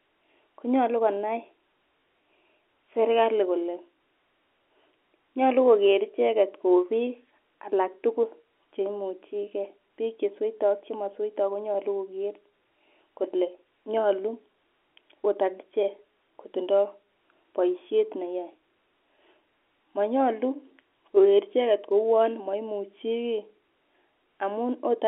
konyoluu konai serikali kole nyolu koker icheket kou bik alak tukuk cheimuchigee, bik chesweito ak chemosweito konyolu koker kole nyolu ot akichek kotindo boishet neyoe. Monyolu koker icheket kouwon moimuchi kii amun it